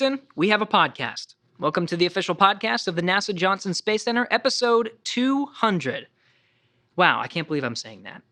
we have a podcast. Welcome to the official podcast of the NASA Johnson Space Center, episode 200. Wow, I can't believe I'm saying that.